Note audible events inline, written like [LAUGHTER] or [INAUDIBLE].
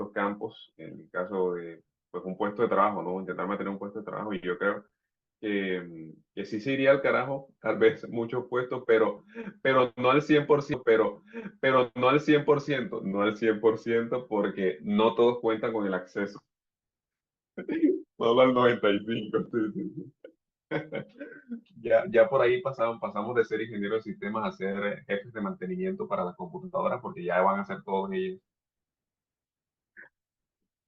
campos, en el caso de pues, un puesto de trabajo, ¿no? Intentar mantener un puesto de trabajo y yo creo que, mm, que sí se iría al carajo, tal vez muchos puestos, pero, pero no al 100%, no al 100%, porque no todos cuentan con el acceso, solo al 95%. [LAUGHS] Ya, ya por ahí pasaron, pasamos de ser ingeniero de sistemas a ser jefes de mantenimiento para las computadoras, porque ya van a ser todos ellos.